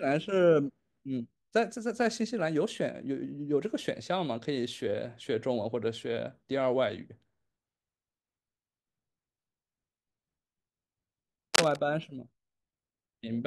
兰是，嗯，在在在在新西兰有选有有这个选项吗？可以学学中文或者学第二外语课外班是吗？明